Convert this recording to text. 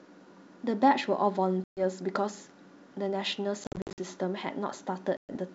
the batch were all volunteers because the National Service system had not started at the